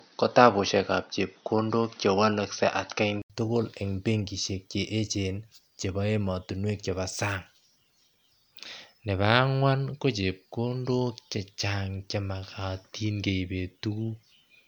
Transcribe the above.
kotabushekab chepkondok chewolokse atakai en bengishek cheechen chepo emotinwek chepo sang nepo angwan ko chepkondok chechang chemokotinkeipen tuguk